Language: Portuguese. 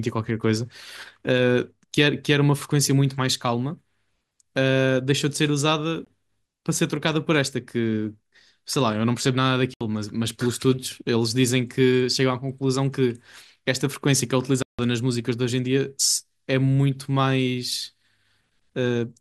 vinte e qualquer coisa, eh, que era, que era uma frequência muito mais calma ah, deixou de ser usada para ser trocada por esta, que sei lá, eu não percebo nada daquilo, mas, mas pelos estudos eles dizem que chegam à conclusão que esta frequência que é utilizada nas músicas de hoje em dia se- é muito mais ah,